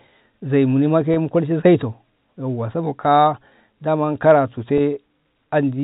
ze muni ma ko kolshe zaito saboka daman karatu te andi